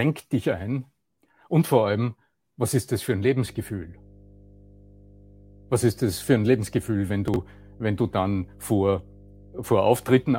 dich ein. Und vor allem, was ist das für ein Lebensgefühl? Was ist das für ein Lebensgefühl, wenn du, wenn du dann vor, vor Auftritten